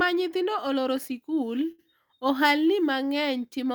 ma nyithindo oloro sikul, ohalni mang'eny timoga